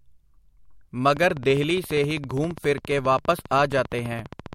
ਮਗਰ ਦੇਹਲੀ ਸੇ ਹੀ ਘੂਮ ਫਿਰ ਕੇ ਵਾਪਸ ਆ ਜਾਤੇ ਹੈਂ.